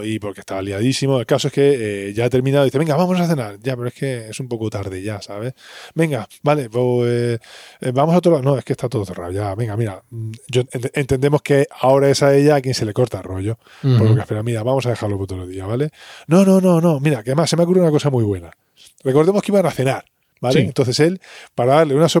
Y porque estaba liadísimo, el caso es que eh, ya ha terminado y dice, venga, vamos a cenar. Ya, pero es que es un poco tarde ya, ¿sabes? Venga, vale, pues, eh, vamos a otro lado. No, es que está todo cerrado, ya, venga, mira, mm, entendemos que ahora es a ella a quien se le corta el rollo. Por lo que espera, mira, vamos a dejarlo por otro día, ¿vale? No, no, no, no, mira, que más se me ocurre una cosa muy buena. Recordemos que iban a cenar. ¿Vale? Entonces él, para darle una